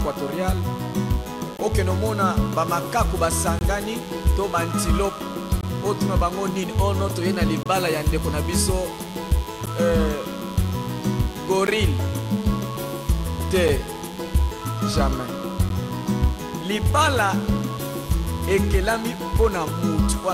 équatoriale okende omona bamakaku basangani to bantilope otuna bango nini ono toye na libala ya ndeko na biso euh, goril te jamais libala ekelami mpo na mutu oyo